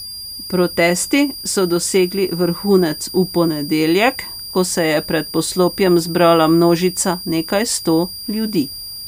Protesti so dosegli vrhunec v ponedeljek, ko se je pred poslopjem zbrala množica nekaj sto ljudi.